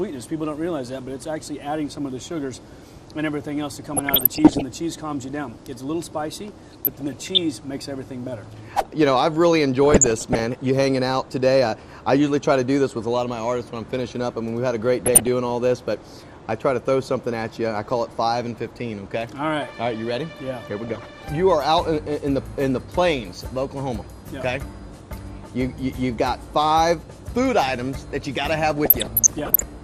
sweetness. People don't realize that, but it's actually adding some of the sugars and everything else that's coming out of the cheese, and the cheese calms you down. It's a little spicy, but then the cheese makes everything better. You know, I've really enjoyed this, man. You hanging out today. I, I usually try to do this with a lot of my artists when I'm finishing up. I mean, we've had a great day doing all this, but I try to throw something at you. I call it five and 15, okay? All right. All right, you ready? Yeah. Here we go. You are out in, in the in the plains of Oklahoma, yeah. okay? You, you, you've got five food items that you gotta have with you. Yeah.